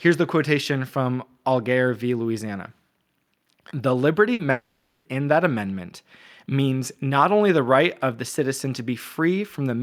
here's the quotation from Allgeyer v. Louisiana. The liberty in that amendment means not only the right of the citizen to be free from the